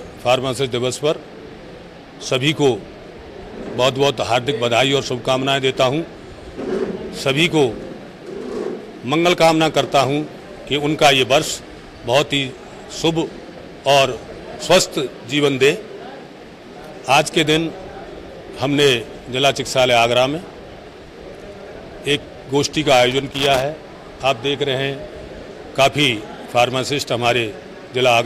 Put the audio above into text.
pharmacist दिवस पर सभी को बहुत बहुत हार्दिक बधाई और शुभकामनाएं देता हूं सभी को मंगल कामना करता हूं कि उनका ये वर्ष बहुत ही शुभ और स्वस्थ जीवन दे आज के दिन हमने जिला चिकित्सालय आगरा में एक गोष्ठी का आयोजन किया है आप देख रहे हैं काफ़ी फार्मासिस्ट हमारे जिला